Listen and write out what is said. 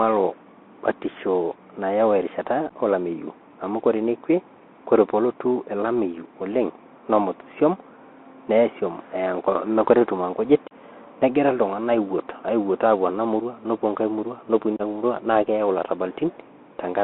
batisho nayau erishata olameiyu amu kore nekwe kore pootu olomeiyu oleng nemut isiom neei isiom eya inkolong, mekure etum inkujit negira ltungana aiwuot aapo ana murrua nepo inkae nurrua naa keeyau larabalitin tengaraki